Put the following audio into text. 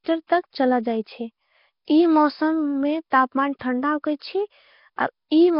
इस्टर तक चला। जाईच्छी इ मौसम में तापमान धन्डा होगाईच्छी। आओ इ